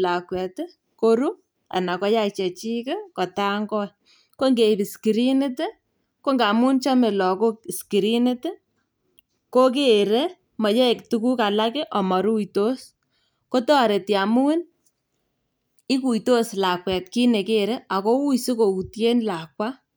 koru anan koyai chechik ii kotangoi. Kongeib skirinit ii ko ngamun chome logok skirinit ii kokere moyoe tuguk alak ii omoruitos. Kotoreti amun ikuitos lakwet kit nekere ok ui koutien lakwa